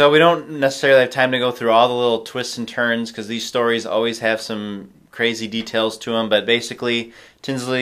we don't necessarily have time to go through all the little twists and turns because these stories always have some crazy details to them. But basically, Tinslee